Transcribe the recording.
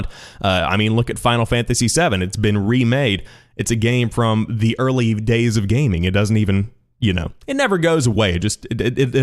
Uh, I mean, look at Final Fantasy VII. It's been remade. It's a game from the early days of gaming. It doesn't even, you know, it never goes away. It just it it,